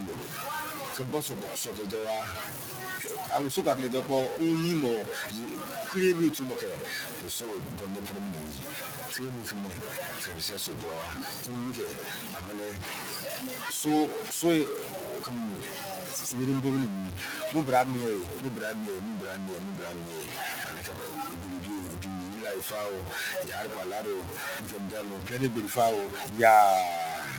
kimikpo su kiw dongha a bo su kedou kpo oyin mo kim otu moki eni oyin mo kim otu mo ki eni su don e pri mini